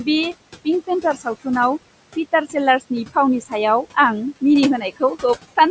बे पिंक पेन्थार सावथुनाव पिटार सेलार्सनि फावनि सायाव आं मिनिनायखौ होबथानो